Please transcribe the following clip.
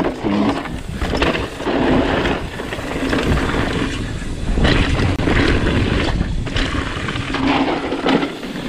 it seems.